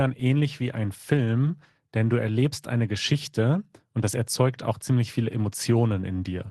ähnlich wie ein Film, denn du erlebst eine Geschichte und das erzeugt auch ziemlich viele Emotionen in dir.